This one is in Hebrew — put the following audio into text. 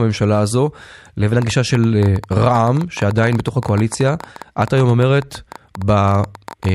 לממשלה הזו, לבין הגישה של אה, רע"מ, שעדיין בתוך הקואליציה, את היום אומרת, במחלוקת